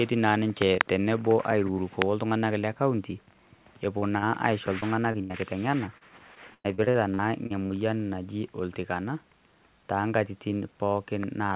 ketii naa ninche tenebo airukuruko oltung'anak le county epuo naa aisho iltung'anak ina kiteng'ena naipirita naa ina moyian naji oltikana toonkatitin pookin naarasunyie